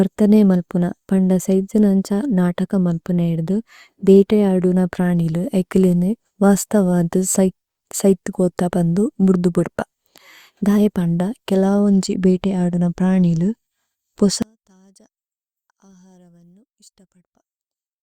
വര്തനേ-മല്പുന, പണ്ഡ സൈഥിനന്ച നാതക-മല്പുന ഏദു, ഖ଼േലൌ പ്രാണീലു, ബേതേ ആദുന പ്രാണീലു ഏകിലുനു വാസ്തവാതു സൈഥു പോഥ പന്ദു മുര്ദു ബുദ്പ। ഢാഇ പണ്ഡ, കേലൌവന്ചി ബേതേ ആദുന പ്രാണീലു, പോസ താജ ആഹാരവനു ഇസ്തപത്പ।